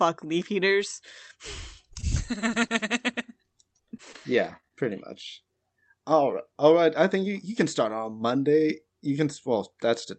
"fuck leaf eaters." yeah, pretty much. All right, all right. I think you, you can start on Monday. You can well, that's